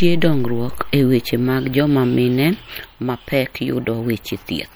dongruok e weche mag joma mine mapek yudo weche thieth.